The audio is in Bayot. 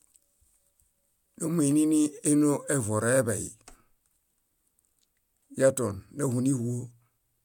numuinini énoo ee vuoroeḃey: yatuon náhuniĥuo